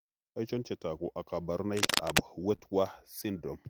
Achon chetogu ak kaborunoik ab Wittwer syndrome?